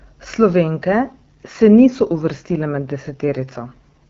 Slovenke se niso uvrstile med deseterico.